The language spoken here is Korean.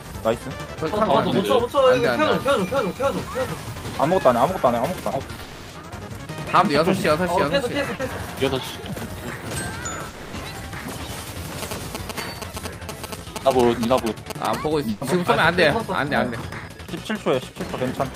나이스. 아, 못 쳐, 못 쳐. 안돼 안돼. 태워줘, 태워줘, 태워줘, 태워줘. 아무것도 안 해, 아무것도 안 해, 아무것도 안 해. 다음 6시 6시 어, 6시. 태워줘, 태워 6시. 나보, 니나보. 안 보고 있어. 미나부- 지금 쏘면 안 돼. 안 돼, 안 돼. 17초에 17초 괜찮.